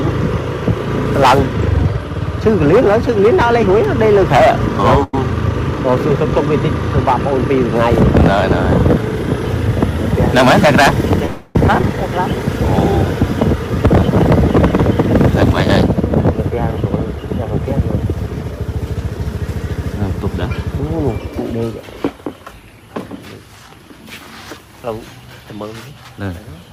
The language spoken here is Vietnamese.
lần sư liên nó sư liên nó lấy hối đây là khỏe không rồi sư sắp công viên việc từ ba bốn vì ngày nơi nơi nơi mấy cát cát cát cát mày ơi tục đã lâu ừ, tầm mười nè